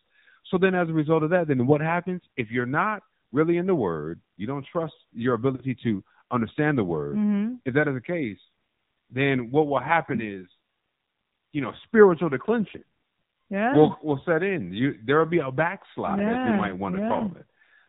So then, as a result of that, then what happens if you're not really in the word? You don't trust your ability to understand the word. Mm-hmm. If that is the case, then what will happen is, you know, spiritual declension yeah. will, will set in. You there will be a backslide, yeah. as you might want to yeah. call it,